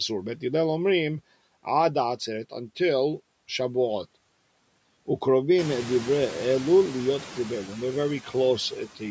Asur. Bet Hillel Omrim, it until Shabuot. Ukrobin dibre Elul liot divrei Elul. And they're very close uh, to